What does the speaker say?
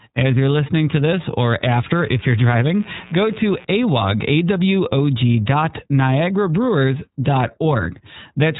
as you're listening to this or after if you're driving, go to awog, A-W-O-G dot niagarabrewers.org. That's